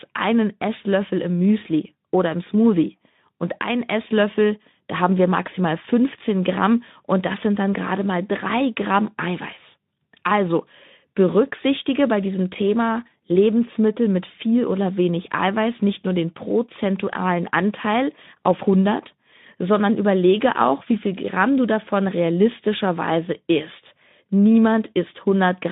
einen Esslöffel im Müsli oder im Smoothie und ein Esslöffel, da haben wir maximal 15 Gramm und das sind dann gerade mal drei Gramm Eiweiß. Also berücksichtige bei diesem Thema Lebensmittel mit viel oder wenig Eiweiß nicht nur den prozentualen Anteil auf 100, sondern überlege auch, wie viel Gramm du davon realistischerweise isst. Niemand isst 100